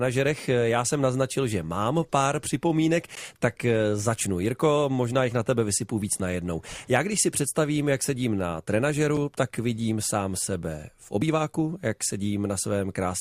trenažerech. Já jsem naznačil, že mám pár připomínek, tak eh, začnu. Jirko, možná jich na tebe vysypu víc najednou. Já když si představím, jak sedím na trenažeru, tak vidím sám sebe v obýváku, jak sedím na svém krásném